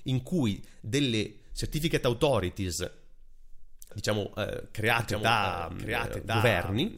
in cui delle certificate authorities, diciamo, eh, create da mm, eh, governi,